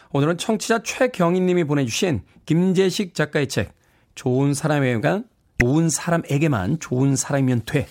오늘은 청취자 최경희 님이 보내주신 김재식 작가의 책, 좋은 사람에게만, 좋은 사람에게만 좋은 사람이면